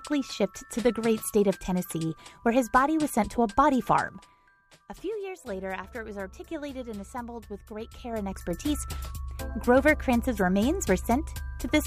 shipped to the great state of Tennessee, where his body was sent to a body farm a few years later, after it was articulated and assembled with great care and expertise, Grover Krantz's remains were sent to the